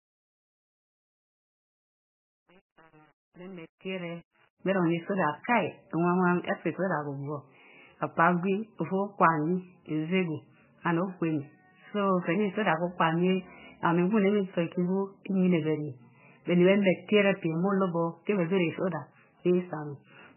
ikii ba bautiamii beh bá biiyiebeh, nii saonun beh men tiereh beh nien aneh iseda hai! away etsii isada gwugwo. Apaagiói, ofuwch Okwa mii nzegwu and ohwemen so ten neh isoda weh otwanie and mil buyeh min so iki bu, iylinch bennii, beunii beh men etieven plem mil olorbor ken ben bey beh isoda, isaonun.